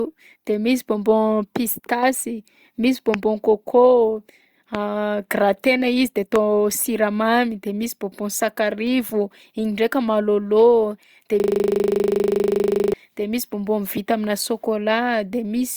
io; de misy bonbon pistasy, misy bonbon coco gratena izy de atal siramamy, de misy bonbon sakarivo igny ndraika malaolao, de de misy bonbon vita aminà sôkôla de misy